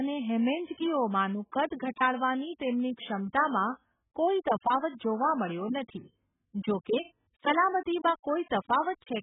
અને હેમેન્જેગીઓમાનું કદ ઘટાડવાની તેમની ક્ષમતામાં કોઈ તફાવત જોવા મળ્યો નથી, જોકે, સલામતીમાં કોઈ તફાવત છે